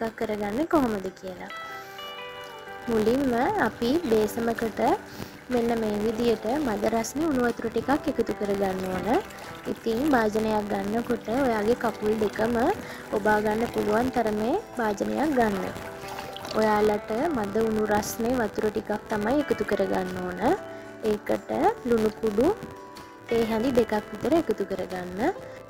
කරගන්න කොහොමද කියලා. මුලින්ම අපි බේසමකට මෙන්න මේ විදියට මදරස්නි උනුවතුර ටිකක් එකතු කරගන්න ඕන ඉතින් භාජනයක් ගන්නකොට ඔයාගේ කකුල් දෙකම ඔබාගන්න පුළුවන් තරමේ භාජනයක් ගන්න. ඔයාලට මද උුණු රස්නේ වතුර ටිකක් තමයි එකතු කරගන්න ඕන ඒකට ලුණුකුඩු තේ හැඳි දෙකක් විතර එකතු කරගන්න